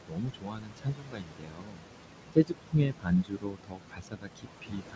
너무 좋아하는 찬송가인데요. 재즈풍의 반주로 더 가사가 깊이 다가오는